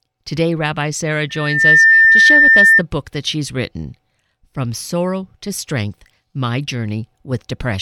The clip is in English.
Today, Rabbi Sara joins us to share with us the book that she's written From Sorrow to Strength My Journey with Depression.